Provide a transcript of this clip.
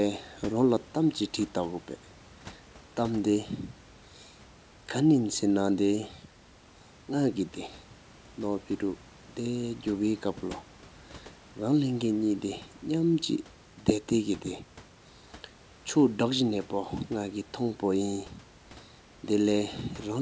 ཐ་རང་ལྷན་སྒྲེད་དེཾ་ཆུ་རོ་ཆུ་ཀོ་ལྟ་དེ་མེ་གི་འབྲུན་རོ་མ་ནོ་དེ་སྤུམ་གསོ་དེ་ཏོ་དམ་པར་ལམ་མེནག་གི་སྒྲིལ་ལྷག་འདི་ནཡེ་རང་ལན་ལྷག་ཞེ་ཡིན།